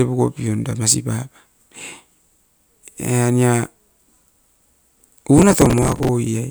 puku pion da masipan, e a nia unatom nangako'i e,